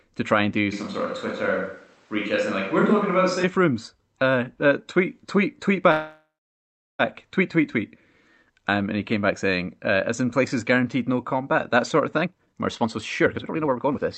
to try and do some sort of Twitter reach out and like we're talking about safe rooms. Uh, uh, tweet, tweet, tweet back, tweet, tweet, tweet. Um, and he came back saying, uh, as in places guaranteed no combat, that sort of thing. My response was sure because we don't really know where we're going with this.